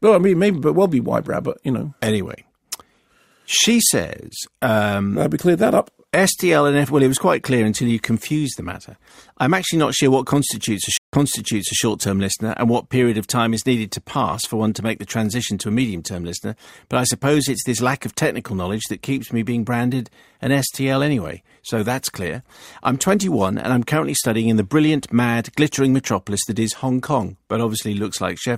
well, I mean, maybe, but well, be Wybrow, but you know. Anyway, she says. Um, Have we cleared that up? STL and F. Well, it was quite clear until you confused the matter. I'm actually not sure what constitutes a short term listener and what period of time is needed to pass for one to make the transition to a medium term listener, but I suppose it's this lack of technical knowledge that keeps me being branded an STL anyway, so that's clear. I'm 21 and I'm currently studying in the brilliant, mad, glittering metropolis that is Hong Kong, but obviously looks like